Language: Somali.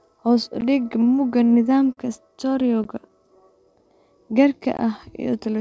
Hoos u dhig mugga nidaamka stereo-ga gaarka ah iyo